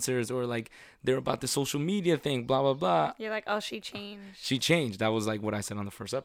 or like they're about the social media thing, blah blah blah. You're like, oh, she changed. She changed. That was like what I said on the first